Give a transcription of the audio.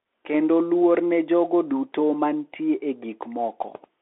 Kendo luor ne jogo duto ma nitie e gik moko.